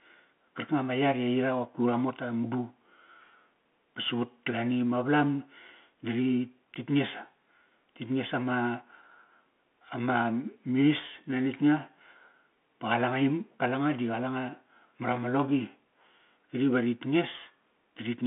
Karkanga ma yar i aira qopki ura mota i madu ba sut kalani. Ma valam di tit nges, tit nges ama, ama, mis nanetk nga ba qala nga im, qalanga di qalanga marama logi. Kari va rit nges, di rit